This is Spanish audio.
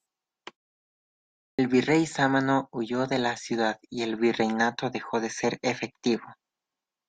El virrey Sámano huyó de la ciudad, y el virreinato dejó de ser efectivo.